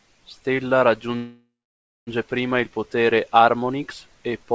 Stella raggiunge prima il potere "Harmonix" e